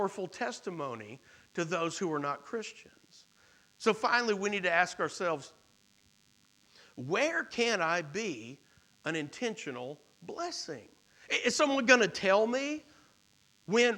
testimony to those who are not Christians. So finally, we need to ask ourselves where can I be an intentional blessing? Is someone going to tell me when,